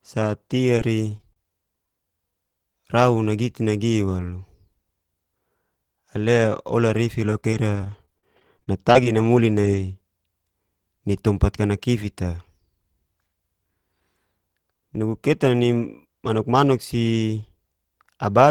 satiari rau nagi te nagi walu ale olarifi loka ira natagi namuli nai nitompat kanakifit'a, nugu ketan'a ni manuk- manuk si